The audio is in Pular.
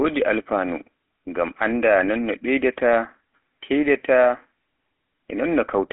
wodi alfanu, ngam annda noon ɓeydaata, kendaata, e kautaata